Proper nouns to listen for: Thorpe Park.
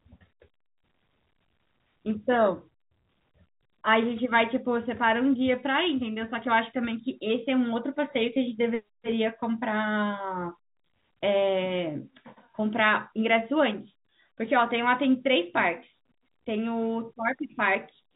Então, a gente vai, tipo, separa um dia para ir, entendeu? Só que eu acho também que esse é um outro passeio que a gente deveria comprar, comprar ingresso antes. Porque, ó, tem lá tem três parques. Tem o Thorpe Park,